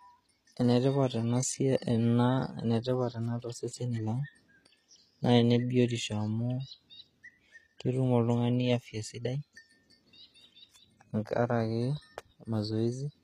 Enetipat ena siai ene tipat ena tooseseni lang naa ene biotisho amu ketum oltungani afya sidai tenkaraki masoesi